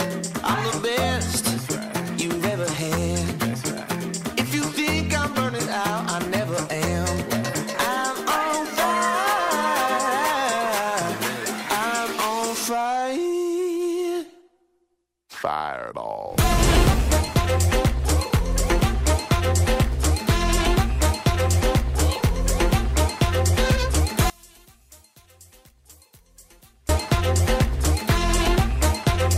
I'm the best you've ever had. If you think I'm burning out, I never am. I'm on fire. I'm on fire. Fireball.